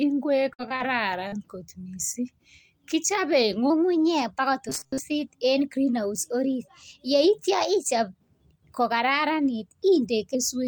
ingwek ko kararan kot mising. Kichabei ng'ung'unyek bo kotustusit en greenhouse orit. Yeityo ichop ko kararanit, inde keswek